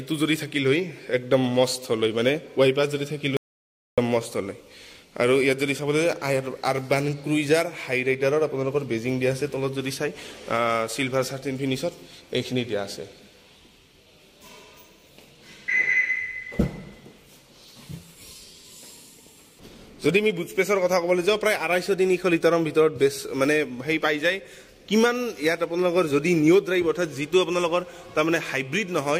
এইটো যদি থাকিল হৈ একদম মস্ত হ'লে মানে ৱাইপাৰ যদি থাকিল একদম মস্ত হ'লে আৰু ইয়াত যদি চাবলৈ আৰ্বান ক্ৰুইজাৰ হাই ৰাইডাৰৰ আপোনালোকৰ বেজিং দিয়া আছে তলত যদি চাই চিলভাৰ চাৰ্টিন ফিনিছত এইখিনি দিয়া আছে যদি আমি বুট স্পেচৰ কথা ক'বলৈ যাওঁ প্ৰায় আঢ়ৈশ তিনিশ লিটাৰৰ ভিতৰত বেছ মানে সেই পাই যায় কিমান ইয়াত আপোনালোকৰ যদি নিউ ড্ৰাইভ অৰ্থাৎ যিটো আপোনালোকৰ তাৰমানে হাইব্ৰিড নহয়